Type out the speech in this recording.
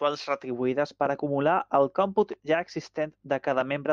mensuals retribuïdes per acumular al còmput ja existent de cada membre